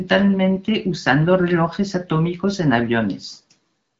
experimentalmente usando relojes atómicos en aviones.